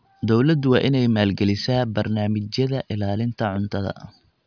Dawladdu waa inay maalgelisaa barnaamijyada ilaalinta cuntada.